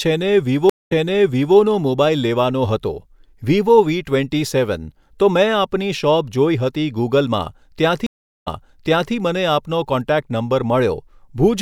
છેને વિવોનો મોબાઈલ લેવાનો હતો. Vivo V twenty seven. તો મેં આપની શૉપ જોઈ હતી ગૂગલમાં ત્યાંથી મને આપનો કૉન્ટૅક્ટ નંબર મળ્યો